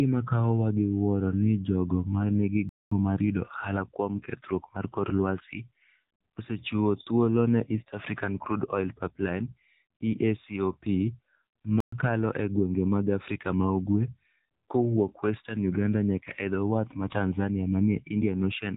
gima kawowa gi wuoro ni jogo ma nigi mar yudo ohala kuom kethruok mar kor lwasi, osechiwo thuolo ne East African Crude Oil Pipeline (EACOP), ma kalo e gwenge mag Afrika ma ugwe, kowuok Western Uganda nyaka e dho wath ma Tanzania manie Indian Ocean